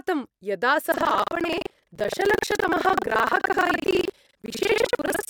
जातम्, यदा सः आपणे दशलक्षतमः ग्राहकः इति विशेषपुरस्कारेण